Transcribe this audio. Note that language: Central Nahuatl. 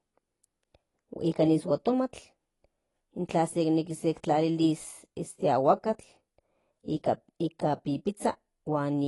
nikan in ishuatomatl tlazeknekis tlalilis aguakatl nikan pipiza huan ni